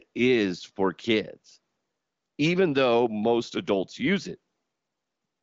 is for kids, even though most adults use it